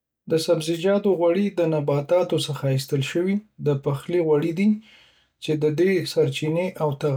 د سبزیجاتو غوړي د نباتاتو څخه اخیستل شوي د پخلي غوړي دي، چې د دوی د سرچینې او